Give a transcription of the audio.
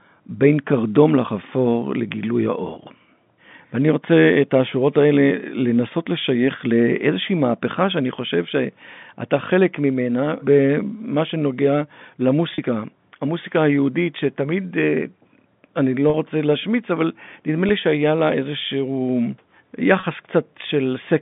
בין קרדום לחפור לגילוי האור. אני רוצה את השורות האלה לנסות לשייך לאיזושהי מהפכה שאני חושב שאתה חלק ממנה במה שנוגע למוסיקה. המוסיקה היהודית שתמיד, אה, אני לא רוצה להשמיץ, אבל נדמה לי שהיה לה איזשהו יחס קצת של